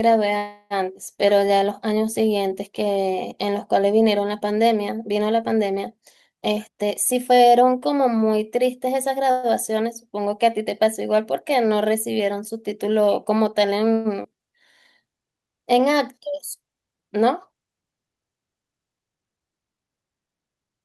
gradué antes, pero ya los años siguientes que en los cuales vinieron la pandemia, vino la pandemia, este, sí fueron como muy tristes esas graduaciones. Supongo que a ti te pasó igual porque no recibieron su título como tal en, en actos, ¿no?